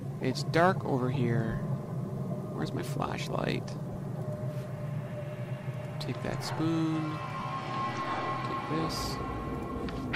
It's dark over here. Where's my flashlight? Take that spoon. Take this.